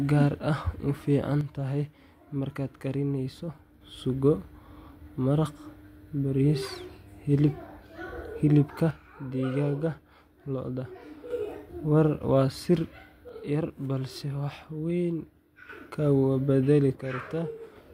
gaar ah u fiican tahay markaad karinayso suugo, maraq, bariis ama hilibka digaagga/lo’da. Waa sir yar balse wax weyn ka beddeli karta